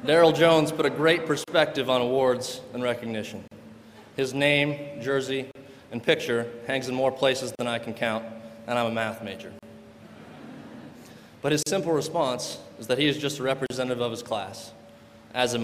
Daryl Jones put a great perspective on awards and recognition. His name, jersey, and picture hangs in more places than I can count, and I'm a math major. But his simple response is that he is just a representative of his class, as am